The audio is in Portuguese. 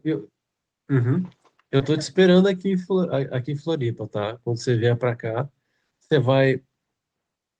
eu, uhum. Eu tô te esperando aqui em, Flo- a- aqui em Floripa, tá? Quando você vier pra cá, você vai,